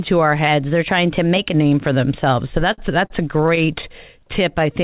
into our heads. They're trying to make a name for themselves. So that's that's a great tip, I